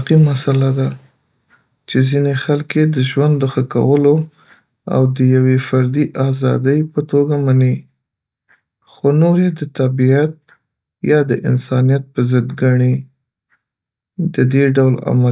مسئله ده، چې ځینې خلک یې د ژوند د ښه کولو او د یوې فردي آزادۍ په توګه مني، خو نور یې د طبعیت یا د انسانیت په ضد ګڼي. د دې ډول